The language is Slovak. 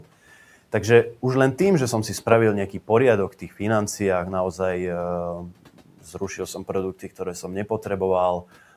Takže už len tým, že som si spravil nejaký poriadok v tých financiách, naozaj e, zrušil som produkty, ktoré som nepotreboval,